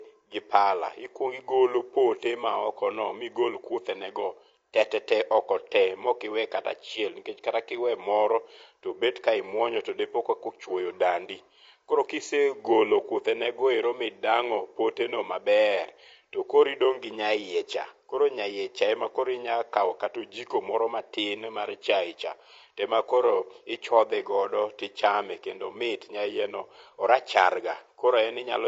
gi pala ikuong igolo pote maoko no migol kuthe ne go te tete oko tee maok iwe kata achiel nikech kata kiweyo moro tobet ka imuony tobet ka ochuoyo dandi, koro kisegolo kuthene go ero ma idango pote no maber tokoro idong gi nyaiye cha, koro nyaiye cha ema koro inyalo kao kata ojiko moro matin mar chai cha to ema koro ichodhe godo tichame kendo omit, nyaiye no orachar ga koro en inyalo